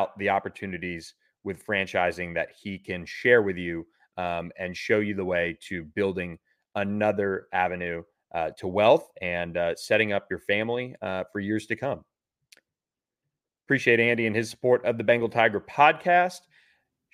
the opportunities with franchising that he can share with you um, and show you the way to building another avenue uh, to wealth and uh, setting up your family uh, for years to come. Appreciate Andy and his support of the Bengal Tiger podcast.